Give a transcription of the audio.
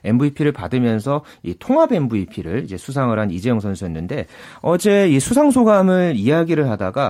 MVP를 받으면서 이 통합 MVP를 이제 수상을 한 이재영 선수였는데 어제 이 수상 소감을 이야기를 하다가